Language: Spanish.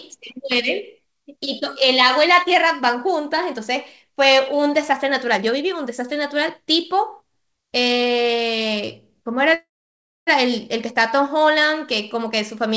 se mueve, y to- el agua y la tierra van juntas, entonces fue un desastre natural. Yo viví un desastre natural tipo, eh, ¿cómo era la- el, el que está Tom Holland, que como que su familia